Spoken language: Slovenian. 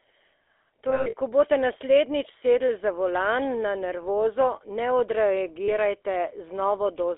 Torej, ko boste naslednjič sedli za volan na nervozo ne odreagirajte z novo dozo